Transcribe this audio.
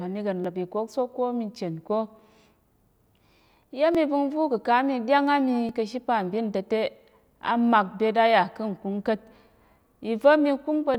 mi kà̱ nlə̀p ìkuksok ko mi chen ko. Iya̱m ivəngva̱ ukəka mi ɗyá̱ng á mi ka̱ she pambin va̱ ta̱ te, á mak byét, á yà ká̱ nkung ka̱t, iva̱ mi kung pa̱